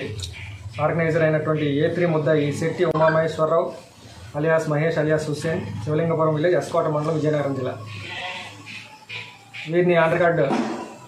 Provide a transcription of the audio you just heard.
organiser అయినటువంటి ఏ three ముద్ద ఈ Shetty Umamaheswararao alias Mahesh alias Hussain Sivalingapuram village S Kota మండలం విజయనగరం జిల్లా వీరిని ఆధార్ కార్డు